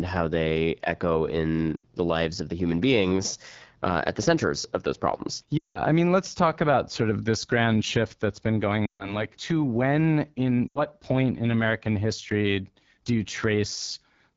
how they echo in the lives of the human beings. Uh, at the centers of those problems. Yeah, I mean, let's talk about sort of this grand shift that's been going Like, to when, in what point in American history do you trace